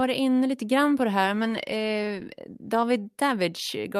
varit inne lite grann på det här, men uh, David Savage gav